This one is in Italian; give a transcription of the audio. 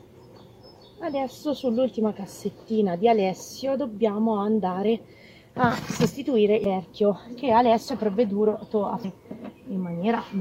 adesso sull'ultima cassettina di Alessio dobbiamo andare a sostituire il coperchio che Alessio è provveduto a fare in maniera